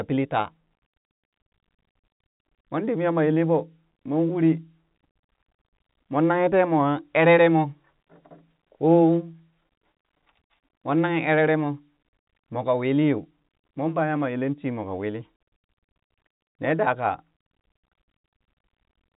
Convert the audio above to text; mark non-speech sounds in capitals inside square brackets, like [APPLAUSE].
pili taa mo moon ɗib yama yelee ɓoo mon uri mon nanghe temwa erere mo [NOISE] ko [NOISE] mon nanghen erere [NOISE] mo, mooka wilii yo mon ba yama yele ti moka wili nee daa kaa